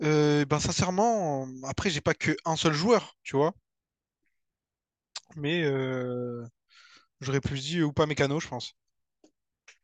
Euh, ben sincèrement, après, j'ai pas que un seul joueur, tu vois. Mais euh, j'aurais plus dit Oupa Mécano, je pense.